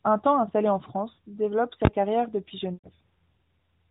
un temps installé en France, développe sa carrière depuis Genève.